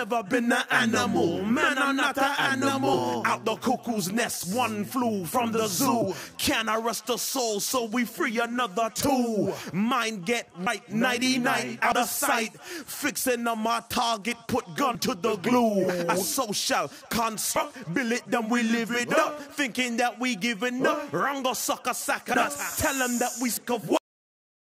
been an animal. Man, I'm not an animal. Out the cuckoo's nest, one flew from the zoo. Can I rest a soul so we free another two? Mind get right, nighty night, out of sight. Fixing on my target, put gun to the glue. A social construct, build it, then we live it up. Thinking that we giving up. Rango sucker, sack nuts. Tell them that we sick of